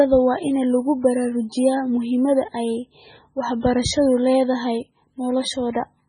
waa in lagu baraarujiyaa muhiimada ay waxbarashadu u leedahay noloshooda.